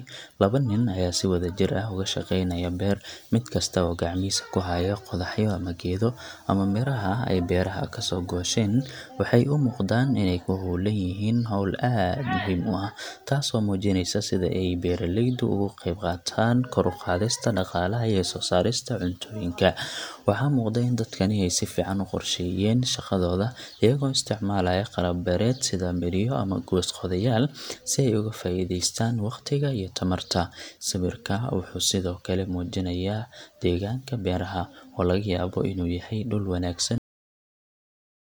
Laba nin ayaa si wadajir ah uga shaqeynaya beer, mid kasta oo gacmihiisa ku haya qodaxyo ama geedo ama miraha ay beeraha ka soo goosheen. Waxay u muuqdaan inay ku hawlan yihiin hawl aad muhiim u ah, taasoo muujinaysa sida ay beeralaydu uga qayb qaataan kor u qaadista dhaqaalaha iyo soo saarista cuntooyinka. Waxaa muuqda in dadkani ay si fiican u qorsheeyeen shaqadooda, iyagoo isticmaalaya qalab beereed sida midhiyo ama goos-qodayaal si ay uga faa'iidaystaan waqtiga iyo tamarta. Sawirka wuxuu sidoo kale muujinayaa deegaanka beeraha, oo laga yaabo inuu yahay dhul wanaagsan